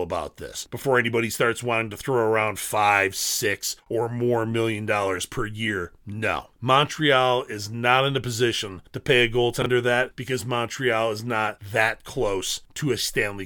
about this before anybody starts wanting to throw around five, six, or more million dollars per year. No. Montreal is not in a position to pay a goaltender that because Montreal is not that close to a Stanley